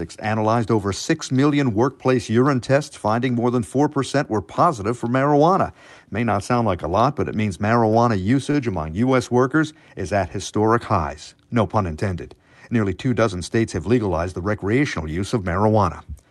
analyzed over 6 million workplace urine tests, finding more than 4% were positive for marijuana. May not sound like a lot, but it means marijuana usage among U.S. workers is at historic highs. No pun intended. Nearly two dozen states have legalized the recreational use of marijuana.